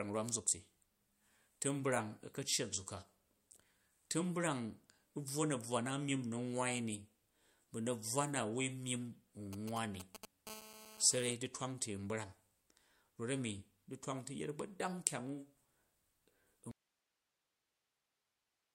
nwam nzuk ti, tu̱ nbrang u̱ ka̱ccet nzuk ka tu̱ n brang u̱ bvwo na̱bvwa na a̱ myimm n nu̱ nwwai ni bu̱ na̱bvwa na a̱ wui myumm n nwwa ni, sarrai du̱twang ti nbrang rof a̱mi du̱twang ti a̱gbadang nkyanguan